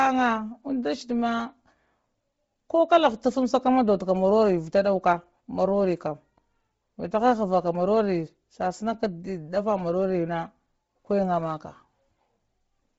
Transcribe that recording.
ghunga, unda shidd ma koh kala hutaffamasaka ma dottka marori vita ɗauka marori kam vita hahavaka marori shasana ka ɗowo ɗaffa marori na kuen maka